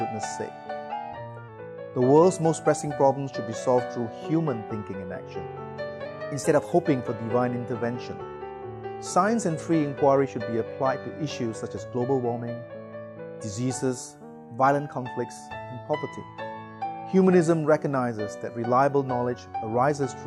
goodness sake. The world's most pressing problems should be solved through human thinking and action, instead of hoping for divine intervention. Science and free inquiry should be applied to issues such as global warming, diseases, violent conflicts, and poverty. Humanism recognizes that reliable knowledge arises through